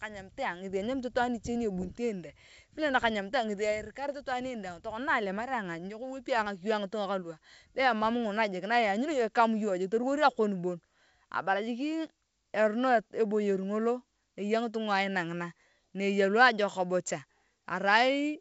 ayong ngethi erikarit ngitunga luche tokona na alamaria ayong nyekewopi ayong ngakiyo angitunga kaluuu aaa be emam nguna jik na ianyunea iyong kikam iyong jik toruwor akon bon abala jik erono eboyor ngolo eya ngitunga aina ngina na eya luajokok bocha arai